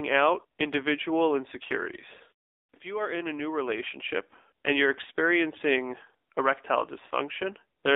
out individual insecurities. If you are in a new relationship and you're experiencing erectile dysfunction, there